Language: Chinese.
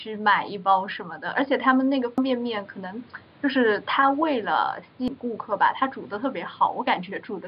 须买一包什么的。而且他们那个方便面可能就是他为了吸引顾客吧，他煮的特别好，我感觉煮的